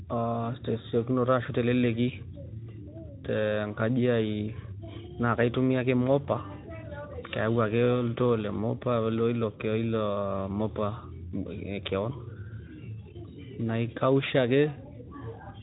tesiokinoto ashu teleleki, te nkaji ai naa kaitumia ake mopa, kayau ake oltoo le mopa, oilo mopa kewon, naikausha ake,